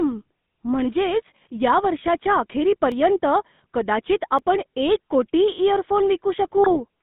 म्हणजेच या वर्षाच्या अखेरीपर्यंत कदाचित आपण एक कोटी इयरफोन विकू शकू!